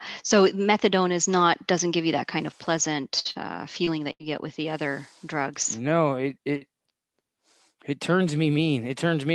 so methadone is not doesn't give you that kind of pleasant uh, feeling that you get with the other drugs. No, it it it turns me mean. It turns me